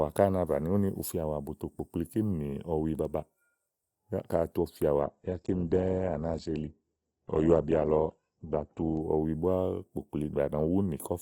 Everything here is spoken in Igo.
ká na bàni úni ùfìàwà, bùtò kpokpli úni nì ɔwi babaà. ka à tu ùfìàwà, yá kíní ɖɛ́ɛ́ à nàáa ze li. ɔ̀yuàbi alɔ batu ɔwi búá kpòkpli blɛ́ɛ à nà mi wu úni nì